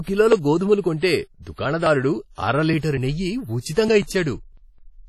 కిలోల గోధుమలు కొంటే దుకాణదారుడు అర లీటరు నెయ్యి ఉచితంగా ఇచ్చాడు.